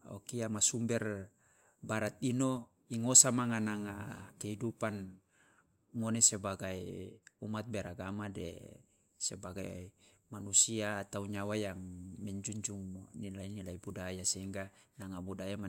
o kia ma sumber barat ino ingosa manga nanga kehidupan ngone sebagai umat beragama de sebagai manusia atau nyawa yang menjunjung nilai nilai budaya sehingga nanga budaya